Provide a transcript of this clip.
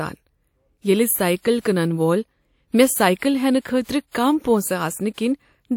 ییٚلہ سایکل کٕنن وول مےٚ سایکل ہٮ۪نہٕ خٲطرٕ کم پونٛسہٕ آسنہٕ کِنۍ